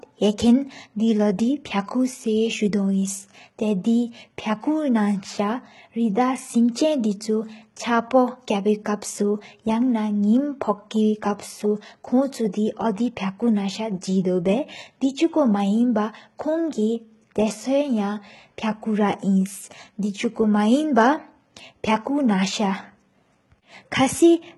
ཧོགས་ལས་སྟོང་ཡེམས་དེ་ལོ་དེའི་ཕག་སེ་སུདོ་ཡིན། ཐེའུ་དེ་ཕག་ན་སྐྲ་རེ་སིམ་ཆ་དིན་ཆུ། ཆབ་པོ་ཀ་བི་ཀ་མའུ་ཡ་ན་ནིམ་ཕོ་ཀས་སྐོར། ཀོང་གཅུ་དེ་ཨོ་དི་ཕག་ན་སི་ཟེ་སྟོགས་བབས། དིན་ཆུ་སྐུ་རྨ་མ་ཧན་བཀོང་གིས་དེ་ཀི་ཡ་ཕག། ར་ལིན་དིད་སྐུ་རྨ་མ་ཧན་བག་ན་ཤ། ཁ་བསྟན་ཆམ་བོ་དིན་ཆུ་ཡ་བྱམ་ལེགས་ལྟེ། ད་ཐོག་ལིན་ཐེའུ་དེ་ལས་དེ་ནག་ཆེས་བརྒྱལ་མི་རབ་ཟ་སྒ་གུ་རོ་རིན་པོ་ཆེ། གི་ཆམ་བྱམ་བོ་ནང་བོ་རིན། དེ་ལས་བརྒྱལ་བྱེད་སུ་དེ་ན་ཡ་ཕོཚིན་ཟེ། ལབ་སྟེ་གིས་ཕག་ཚ་ཕག་ཚྭ་ཕག་་ཕག་ཆུན་བུ། མང་ཱ་ཡེབས་མ་དྷེ་བག་སྟབས་གིས།